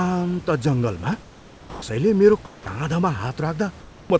एकान्त जङ्गलमा कसैले मेरो काँधमा हात राख्दा म त